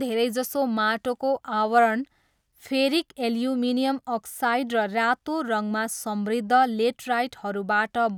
धेरैजसो माटोको आवरण फेरिक एल्युमिनियम अक्साइड र रातो रङमा समृद्ध लेटराइटहरूबाट